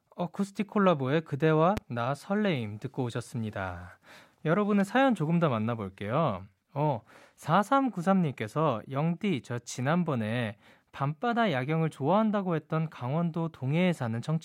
어쿠스틱 콜라보의 그대와 나 설레임 듣고 오셨습니다. 여러분의 사연 조금 더 만나볼게요. 어, 4393님께서 영디, 저 지난번에 밤바다 야경을 좋아한다고 했던 강원도 동해에 사는